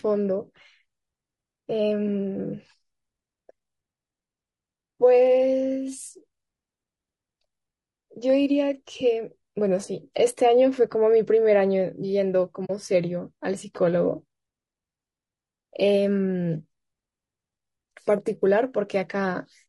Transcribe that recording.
trasfondo. Em, pues yo diría que, bueno, sí, este año fue como mi primer año yendo como serio al psicólogo em, particular, porque acá